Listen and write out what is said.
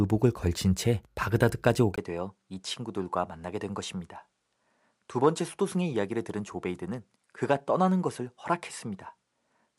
의복을 걸친 채 바그다드까지 오게 되어 이 친구들과 만나게 된 것입니다. 두 번째 수도승의 이야기를 들은 조베이드는 그가 떠나는 것을 허락했습니다.